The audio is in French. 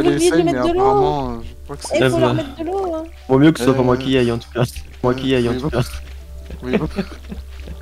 oublié de mettre de l'eau Il faut leur mettre de l'eau Vaut mieux que ce soit pas euh, moi qui aille, en tout cas. Oui, bon.